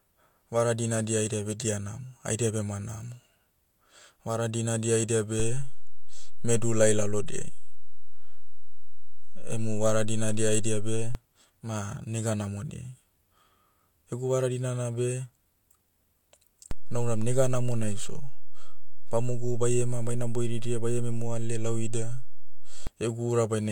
vara dinadia haidia beh dia namo, haidia beh ma namo. Vara dinadia haidia beh, medu lai lalodiai. Emu vara dinadia haidia beh, ma, nega namodiai. Egu vara dinana beh, nauram nega namonaiso, bamogu baiema baina boiridia baieme moale lau ida, egu ura baine